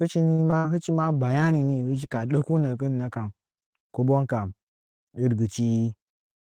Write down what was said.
htchi nima hichi ma bayanini hɨchi ka ɗakunɚkɨn kobon kam hudgɨch